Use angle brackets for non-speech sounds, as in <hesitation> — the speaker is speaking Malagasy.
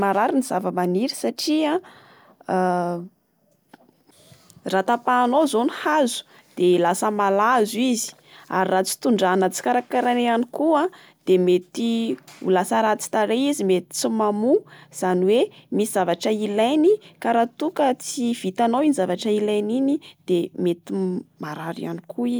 marary ny zava-maniry satria <hesitation> raha tapahanao zao ny hazo de lasa malazo izy. Ary raha tsy tondrahana, tsy karakaraina ihany koa de mety ho lasa ratsy tarehy izy. Mety tsy mety mamoa izany hoe ie misy zavatra ilainy ka raha toa ka tsy vitanao iny zavatra ilainy iny, dia mety marary ihany koa